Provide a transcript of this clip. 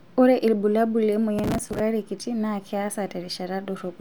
Ore ilbulabul lemoyian esukari kiti naa keasa terishata dorrop